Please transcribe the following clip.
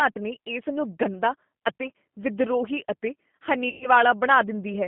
ਘਾਟ ਨੇ ਇਸ ਨੂੰ ਗੰਦਾ ਅਤੇ ਵਿਦਰੋਹੀ ਅਤੇ ਹਨੇਰੇ ਵਾਲਾ ਬਣਾ ਦਿੰਦੀ ਹੈ